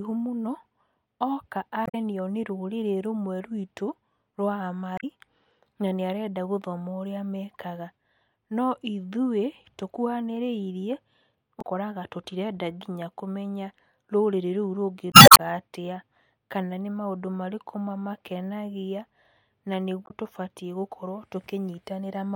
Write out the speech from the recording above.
mũno, oka akenio nĩ rũrĩrĩ rũmwe rwitũ rwa amathai na nĩ arenda gũthoma ũrĩa mekaga. No ithuĩ tũkuhanĩrĩirie, ũgakoraga tũtirenda nginya kũmenya rũrĩrĩ rũu rũngĩ atĩa, kana nĩ maũndũ marĩkũ mamakenagia, na nĩ tũbatiĩ gũkorwo tũkĩnyitanĩra